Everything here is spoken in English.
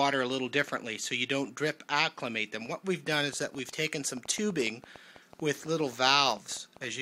water a little differently so you don't drip acclimate them. What we've done is that we've taken some tubing with little valves as you